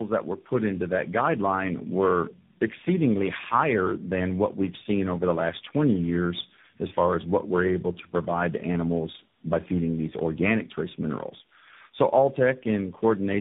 that were put into that guideline were exceedingly higher than what we've seen over the last 20 years as far as what we're able to provide to animals by feeding these organic trace minerals. So, Alltech, in coordination